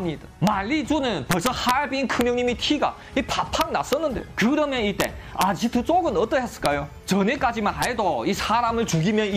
합니다. 말리주는 벌써 하얼빈 큰형님이 티가 이 팍팍 났었는데 그러면 이때 아지트 쪽은 어떠했을까요? 전에까지만 해도 이 사람을 죽이면